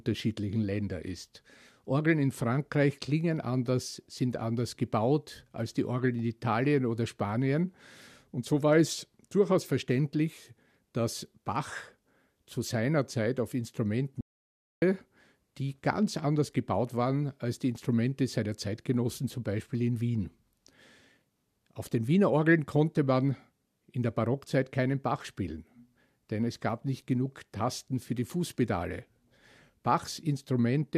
unterschiedlichen Länder ist. Orgeln in Frankreich klingen anders, sind anders gebaut als die Orgeln in Italien oder Spanien. Und so war es durchaus verständlich, dass Bach zu seiner Zeit auf Instrumenten die ganz anders gebaut waren als die Instrumente seiner Zeitgenossen, zum Beispiel in Wien. Auf den Wiener Orgeln konnte man in der Barockzeit keinen Bach spielen, denn es gab nicht genug Tasten für die Fußpedale. Bachs Instrumente